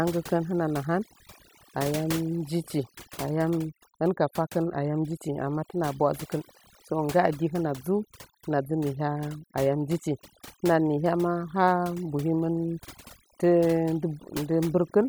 hɨna nahan ayam njichi ayam hɨn ka fakɨn ayam njichi ayam hɨn ka fakin ayam njichi amma tina bwa a dzɨkin nggagi hɨna dzu hɨna dzɨ nihya ayam ndichi hɨna nihyə ha mbuhimin tɨ ndɨ bol ndɨ mbɨrkɨn